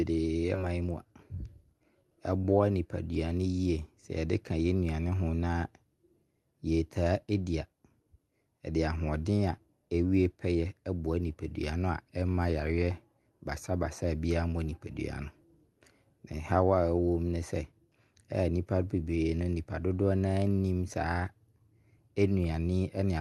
bebree man mu a, ɛboa nipadua no yie. Sɛ yɛde ka yɛn nnuane ho na yɛtaa ɛdi a, ɛde ahoɔden a ewie pɛyɛ boa nipadua no a ɛma yareɛ basabasa biara mmɔ nipadua no. Ne haw a ɛwɔ mu ne sɛ, a nipa bebree no, nipa dodoɔ no a, nnim saa nnuane yi ne